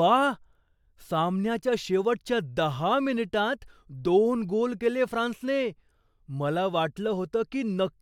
व्वा! सामन्याच्या शेवटच्या दहा मिनिटांत दोन गोल केले फ्रान्सने! मला वाटलं होतं की